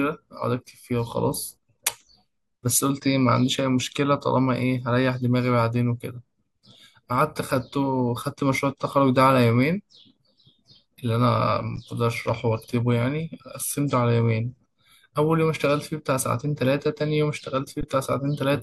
اقعد اكتب فيها وخلاص بس قلت ايه ما عنديش اي مشكله طالما ايه هريح دماغي بعدين وكده قعدت خدته خدت مشروع التخرج ده على يومين اللي انا مقدرش اشرحه واكتبه يعني قسمته على يومين اول يوم اشتغلت فيه بتاع ساعتين ثلاثه تاني يوم اشتغلت فيه بتاع ساعتين ثلاثه